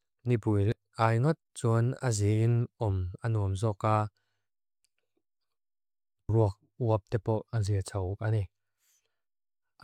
Nibuila ai ngot tsuan azin om anuam zoka ruak uwap tepo azia tsawuk ani.